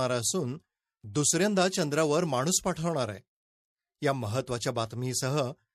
असून दुसऱ्यांदा चंद्रावर माणूस पाठवणार आहे या महत्वाच्या बातमीसह